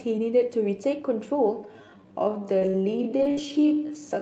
he needed to retake control of the leadership